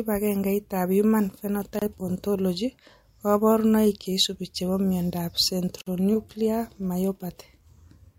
kibagengeitab Human Phenotype Ontology kaborunoik cheisubi chebo miondop Centronuclear myopathy.